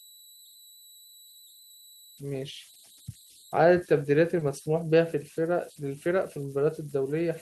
ماشي عدد التبديلات المسموح بها في الفرق للفرق في المباريات الدولية